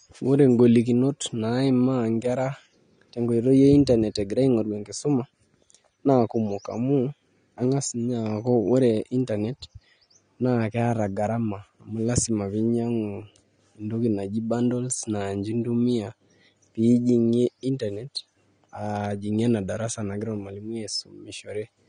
Ore ngolikinot naimaa nkera tenkoitoi eenternet egira aingoru enkisuma naa kumok amuu aingas ninye aaku ore internet naa keeta garama amu lasima pinyangu entoki naji bundles naa nche ntumia pijie internet ajingie enadarasa nagira ormwalimui aisumishore